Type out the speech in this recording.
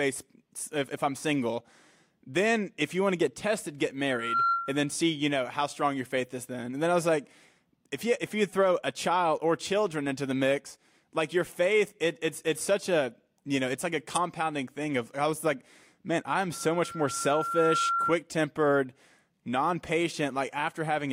face, if, if I'm single, then if you want to get tested, get married, and then see you know how strong your faith is then. And then I was like, if you if you throw a child or children into the mix, like your faith, it, it's it's such a you know it's like a compounding thing of I was like, man, I'm so much more selfish, quick tempered non-patient like after having